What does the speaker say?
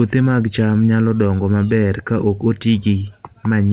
Puothe mag cham nyalo dongo maber ka ok oti gi